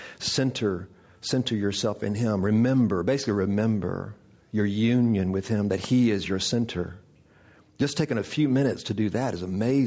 Center, center yourself in Him. Remember, basically, remember your union with Him, that He is your center. Just taking a few minutes to do that is amazing.